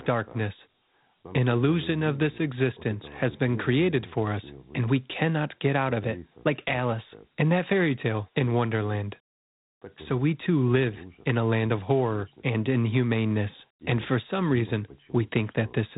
darkness. An illusion of this existence has been created for us, and we cannot get out of it, like Alice in that fairy tale in Wonderland. So we too live in a land of horror and inhumaneness, and for some reason, we think that this